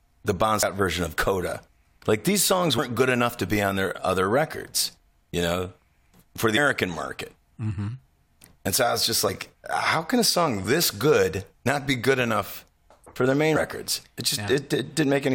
the Bon Scott version of Coda. Like these songs weren't good enough to be on their other records, you know, for the American market. Mm-hmm. And so I was just like, how can a song this good not be good enough for their main records? It just yeah. it, it didn't make any